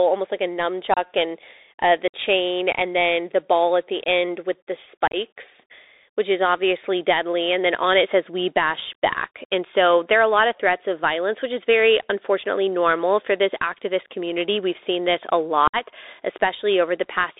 almost like a nunchuck and uh, the chain, and then the ball at the end with the spikes which is obviously deadly. And then on it says, We bash back. And so there are a lot of threats of violence, which is very unfortunately normal for this activist community. We've seen this a lot, especially over the past